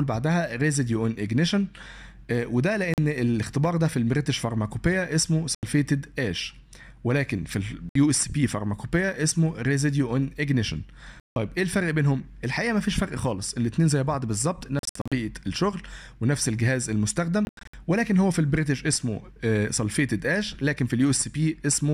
بعدها ريزيديو اون اجنيشن آه، وده لان الاختبار ده في البريتش فارماكوبيا اسمه سلفيتد اش ولكن في اليو اس بي فارماكوبيا اسمه ريزيديو اون اجنيشن طيب ايه الفرق بينهم الحقيقه مفيش فرق خالص الاثنين زي بعض بالظبط نفس طريقه الشغل ونفس الجهاز المستخدم ولكن هو في البريتش اسمه آه، سلفيتد اش لكن في اليو اس بي اسمه